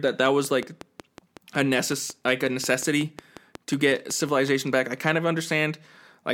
that that was like a necess- like a necessity to get civilization back. I kind of understand. Like